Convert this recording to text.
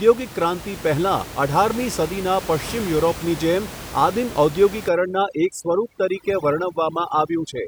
ઔદ્યોગિક ક્રાંતિ પહેલાં અઢારમી સદીના પશ્ચિમ યુરોપની જેમ આદિમ ઔદ્યોગીકરણના એક સ્વરૂપ તરીકે વર્ણવવામાં આવ્યું છે.